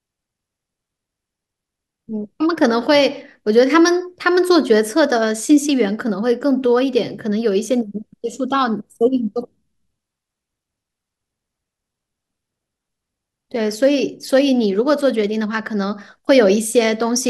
嗯，他们可能会，我觉得他们他们做决策的信息源可能会更多一点，可能有一些你没接触到，所以你就对，所以所以你如果做决定的话，可能会有一些东西